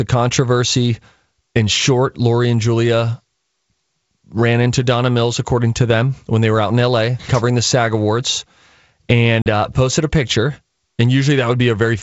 the controversy, in short, Lori and Julia ran into Donna Mills, according to them, when they were out in LA covering the SAG Awards and uh, posted a picture and usually that would be a very